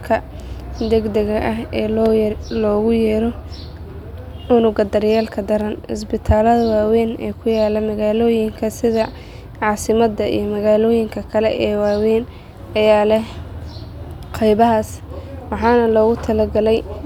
degdegga ah ee loogu yeero unugga daryeelka daran. Isbitaallada waaweyn ee ku yaalla magaalooyinka sida caasimadda iyo magaalooyinka kale ee waaweyn ayaa leh qeybahaas, waxaana loogu talagalay